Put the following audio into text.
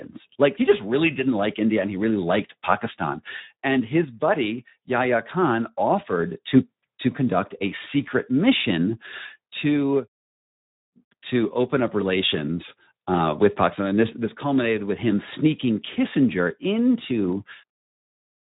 Like he just really didn't like India and he really liked Pakistan. And his buddy, Yahya Khan, offered to, to conduct a secret mission to, to open up relations. Uh, with Pakistan, and this this culminated with him sneaking Kissinger into